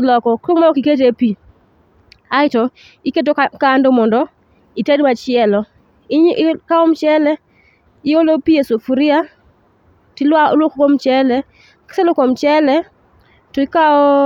iloko koro mae okikete pii. Aeto iketo kando mondo ited machielo. Ikawo mchele iolo pii esufuria tiluokogo mchele kiseluoko mchele tikawo